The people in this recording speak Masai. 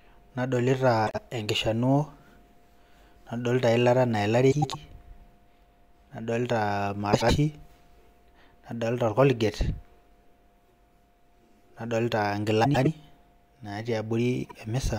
nadolita enkishanuo, nadolita eilata naelareki nadolita marashi nadolita orkiligate, nadolita inkilani naatii abori emisa.